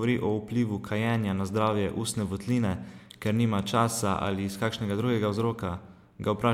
o vplivu kajenja na zdravje ustne votline, ker nima časa ali iz kakšnega drugega vzroka, ga